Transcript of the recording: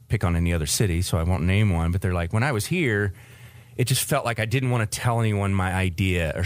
pick on any other city so i won't name one but they're like when i was here it just felt like i didn't want to tell anyone my idea or